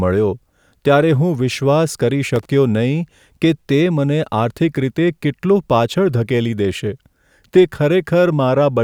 મળ્યો, ત્યારે હું વિશ્વાસ કરી શક્યો નહીં કે તે મને આર્થિક રીતે કેટલો પાછળ ધકેલી દેશે. તે ખરેખર મારા